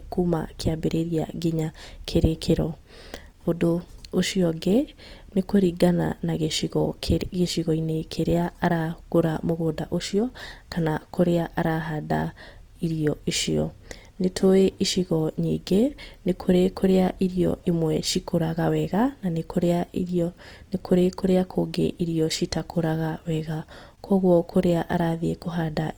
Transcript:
kuma kĩambĩriria ngĩnya kĩrĩkĩro. Ũndũ ũcio ũngĩ nĩ kũringana na gĩcigo-inĩ kĩrĩa aragũra mũgũnda ũcio kana kũrĩa arahanda irio icio. Nĩ tũĩ icigo nyingĩ, nĩ kũrĩ kũrĩa irio imwe cikũraga wega na nĩ kũrĩ kũrĩa kũngĩ irio citakũraga wega, kũguo kũrĩa arathiĩ kũhanda